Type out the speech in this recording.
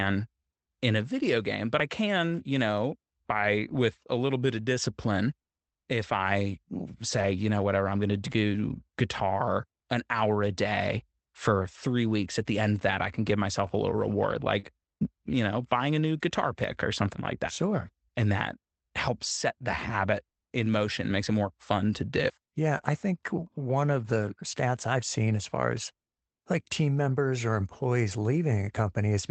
can in a video game, but I can, you know, by with a little bit of discipline, if I say, you know, whatever, I'm going to do guitar an hour a day for three weeks at the end of that, I can give myself a little reward, like, you know, buying a new guitar pick or something like that. Sure. And that helps set the habit in motion, makes it more fun to do. Yeah, I think one of the stats I've seen as far as like team members or employees leaving a company is